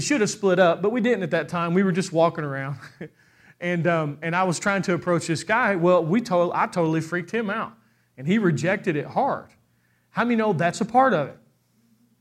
should have split up, but we didn't at that time. We were just walking around. And, um, and I was trying to approach this guy. Well, we told, I totally freaked him out. And he rejected it hard. How many know that's a part of it?